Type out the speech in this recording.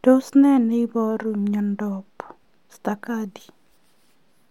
Tos nee neiparu miondop Stargardt